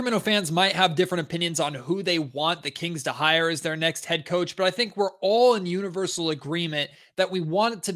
Sacramento fans might have different opinions on who they want the Kings to hire as their next head coach, but I think we're all in universal agreement that we want it to